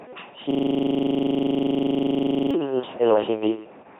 he he knows and what he did